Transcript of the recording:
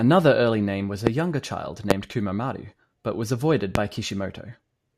Another early name was a younger child named "Kumomaru" but was avoided by Kishimoto.